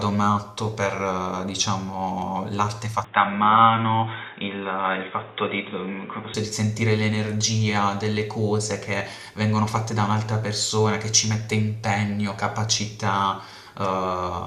matto per, eh, diciamo, l'arte fatta a mano, il, il fatto di, mm, come posso dire, sentire l'energia delle cose che vengono fatte da un'altra persona, che ci mette impegno, capacità, eh,